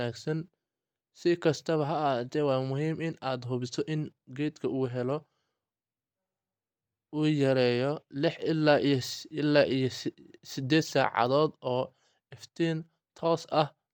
wanaagsan. Si kastaba ha ahaatee, waa muhiim inaad hubiso in geedku uu helo ugu yaraan lix-sided saacadood oo iftiin toos ah